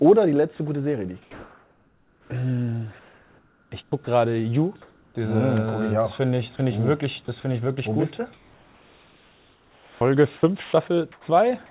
oder die letzte gute Serie, die ich geguckt habe? Ich gucke gerade You. Diese, mhm, guck ich das finde ich, das find ich mhm. wirklich, das find ich wirklich Wo gut. Bist du? Folge 5, Staffel 2.